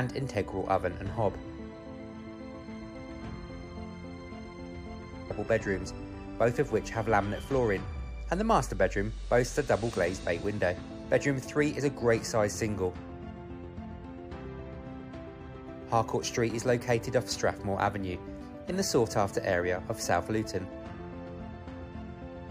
and integral oven and hob. double bedrooms, both of which have laminate flooring, and the master bedroom boasts a double glazed bay window. Bedroom 3 is a great size single. Harcourt Street is located off Strathmore Avenue, in the sought after area of South Luton.